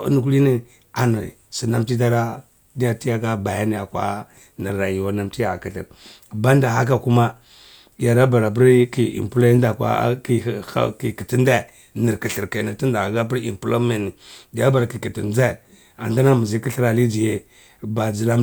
ini ni kulni ani snamti tara tatiyaka bayani akwa nr rayuwarna tiya kthr banda haka kuma ya da ba apri kiyi employ nda akwa kiyi hau kiyi kti ndae nr kthr kenan inda hapr employment ni ya bora kiyi kti ndae andnambzi kthrali zye ba znam